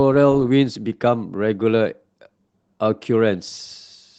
wins become regular occurrence